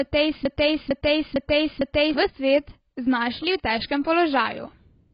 ves svet, znašli v težkem položaju.